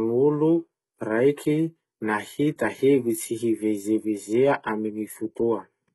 gn'olo raiky nahita hevitsy hivezevezea amy gny fotoa.